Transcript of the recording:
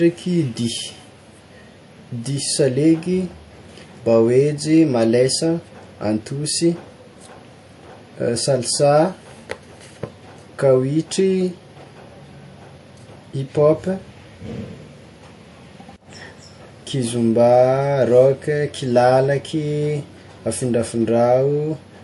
ndraiky dihy: dihy salegy, baoejy, malesa, antosy, salsa, kawitry, hip hop, kizumba, rock, kilalaky, afindrafindrao,